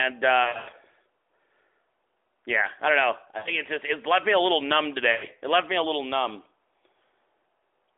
uh, yeah, I don't know. I it's just it's left me a little numb today. It left me a little numb.